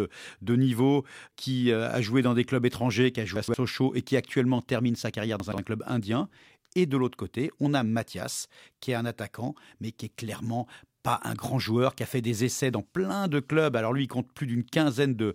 de niveau, qui euh, a joué dans des clubs étrangers, qui a joué à Sochaux et qui actuellement termine sa carrière dans un club indien. Et de l'autre côté, on a Mathias, qui est un attaquant, mais qui est clairement pas un grand joueur, qui a fait des essais dans plein de clubs. Alors lui, il compte plus d'une quinzaine